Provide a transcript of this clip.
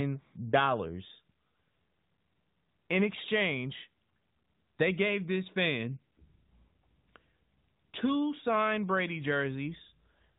In exchange, they gave this fan two signed Brady jerseys,